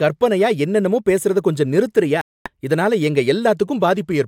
கற்பனையா என்னென்னமோ பேசறத கொஞ்சம் நிறுத்தறயா! இதுனால எங்க எல்லாத்துக்கும் பாதிப்பு